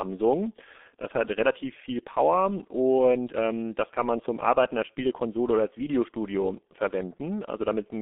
Samsung. Das hat relativ viel Power und ähm, das kann man zum Arbeiten als Spielekonsole oder als Videostudio verwenden. Also damit sind